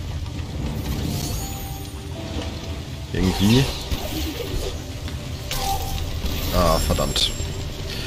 Irgendwie. Ah, verdammt.